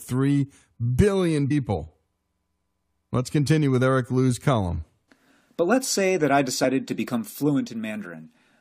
billion people. Let's continue with Eric Liu's column. But let's say that I decided to become fluent in Mandarin,